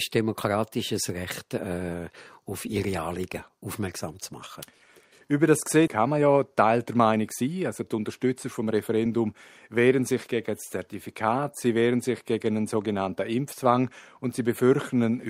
ist demokratisches Recht, äh, auf ihre Anliegen aufmerksam zu machen. Über das Gesetz kann man ja Teil der Meinung sein. Also die Unterstützer vom Referendum wehren sich gegen das Zertifikat, sie wehren sich gegen einen sogenannten Impfzwang und sie befürchten einen